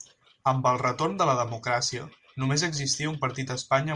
Amb el retorn de la democràcia, només existia un partit a Espanya